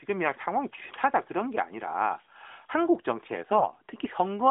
지금이랑 상황이 비슷하다 그런 게 아니라 한국 정치에서 특히 선거